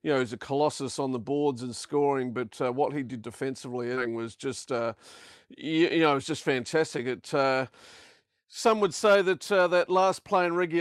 you know, he's a colossus on the boards and scoring, but uh, what he did defensively, as was just, uh, you, you, know, it was just fantastic. It uh, some would say that uh, that last play in